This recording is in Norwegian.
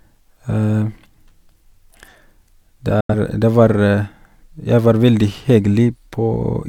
det det var Jeg var veldig kjedelig på